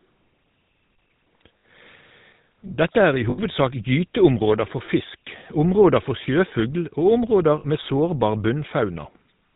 Dette er i hovedsak gyteområder for fisk, områder for sjøfugl og områder med sårbar bunnfauna.